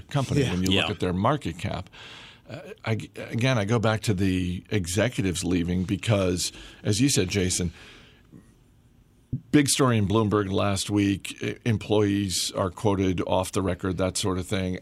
company yeah. when you yeah. look at their market cap. I, uh, again, I go back to the executives leaving because, as you said, Jason, big story in Bloomberg last week. Employees are quoted off the record, that sort of thing.